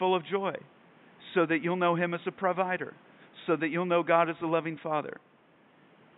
full of joy, so that you'll know Him as a provider, so that you'll know God as a loving Father.